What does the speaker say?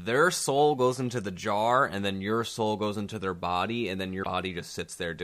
Their soul goes into the jar, and then your soul goes into their body, and then your body just sits there